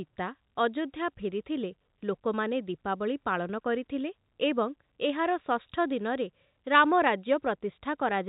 ସୀତା ଅଯୋଧ୍ୟା ଫେରିଥିଲେ, ଲୋକମାନେ ଦୀପାବଳୀ ପାଳନ କରିଥିଲେ ଏବଂ ଏହାର ଷଷ୍ଠ ଦିନରେ ରାମରାଜ୍ୟ ପ୍ରତିଷ୍ଠା